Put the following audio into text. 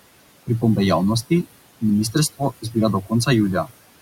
Pripombe javnosti ministrstvo zbira do konca julija.